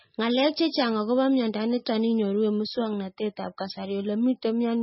Ng'alek chechang' akopo miondo nitok inyoru eng' muswog'natet ab kasari ole mito mianwek